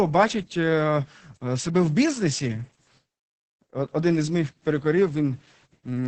бачить е, е, себе в бізнесі. Один із моїх перекорів, він е,